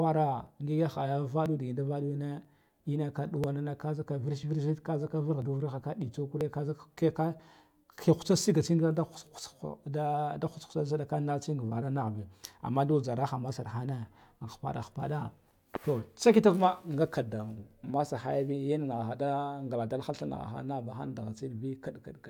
khura ngig yakhana nvadudi nda vadune inna ka duwa nina kaduka virsh virsh kaduka virsh kadu karye kikhu tsa sigga nda khas khuska nda dah khas khlisa nzidda kanna tsen varanna be, amman ndu zuraha musi tsen hana khuppadu to tsaketanna nga kaddan massa hagabe yannanha nda ngla dal hathana nahbabe kad kad kad